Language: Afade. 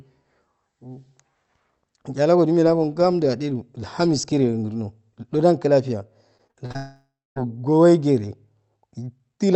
uru llchak go ju umengo gam ju ajeju llhan miskireyo grno lljojan clafiya llhajan go we gere ijji